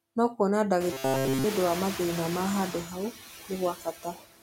No kwona ndagĩtarĩ nĩũndũ wa mathĩna ma handũ hau nĩ kwa bata.